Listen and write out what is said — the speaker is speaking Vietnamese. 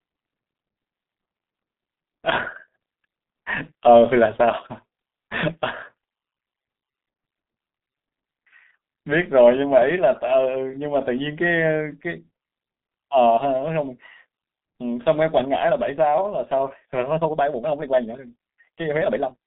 ờ là sao biết rồi nhưng mà ý là t- ờ, nhưng mà tự nhiên cái cái ờ ha, nó không ừ, xong cái Quảng Ngãi là bảy sáu là sao là nó không có ba cái vùng nó không có liên quan gì nhau chứ cái Huế là 75